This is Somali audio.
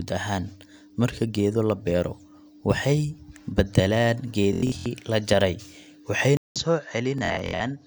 ahaan. Marka geedo la beero, waxay badalaan geedihii la jaray, waxayna soo celinayaan